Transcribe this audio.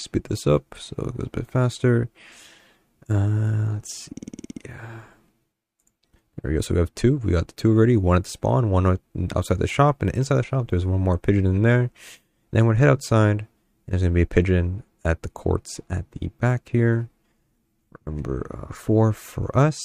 speed this up so it goes a bit faster. Uh, let's see. There we go. So we have two. We got the two already. One at the spawn, one outside the shop, and inside the shop there's one more pigeon in there. Then we'll head outside there's going to be a pigeon at the courts at the back here. Number uh, four for us.